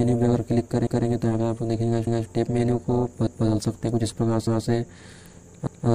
menu पे अगर click करेंगे तो यहाँ पे आप देखिएगा टैप मेन्यू को बदल सकते हैं कुछ इस प्रकार से अगर